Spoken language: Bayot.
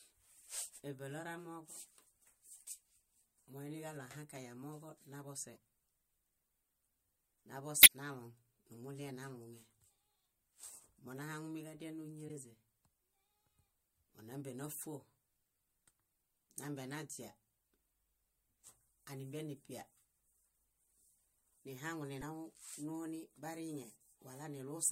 . Évalœramooġo moiniġaɭo ahãkay naḃose, naḃose naloŋ numuɭienaluuŋe. Monahaŋumiġadia nóñeleźe, ónambenafuo, nambenaźia, ánimbenibia, nihaŋuninaw nuni bariŋe, walanilusale